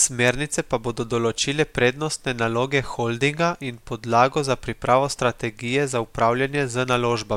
Smernice pa bodo določile prednostne naloge holdinga in podlago za pripravo strategije za upravljanje z naložbami.